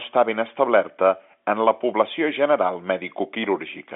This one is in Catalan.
està ben establerta en la població general medicoquirúrgica.